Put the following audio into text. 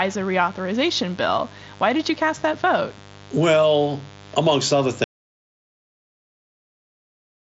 FISA reauthorization bill. Why did you cast that vote? Well, amongst other